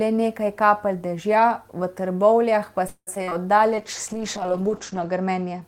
le nekaj kapelj dežja, v Trbovljah pa se je od daleč slišalo bučno grmenje.